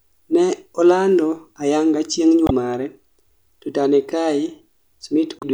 ne olando ayanga chieng' nyuol mare, Tutanekai Smit-Coffeny due